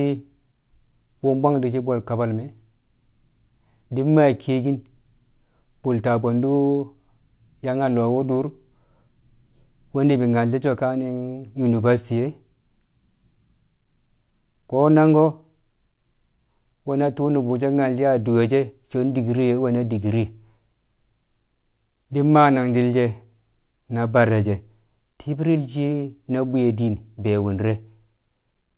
wṵ di̱ shi bwang bwe̱l kabal me̱ di̱ mmaa kiyekin bṵlto̱ bwe̱ndṵ yanga lo̱o̱ wṵ dur wṵ ni̱bi̱ nyal so̱ kane̱n Univisity e̱ ko̱ nangko̱ nwe̱ tṵṵ nṵbṵ she̱ nyal shi̱ dṵwe̱ so̱ degree nwena degree di̱ mmaa nangji̱l she̱ na bare̱ she̱ ti̱i̱bi̱re̱l shiye na bwi̱ye̱ din be̱e̱ wṵndi̱re̱.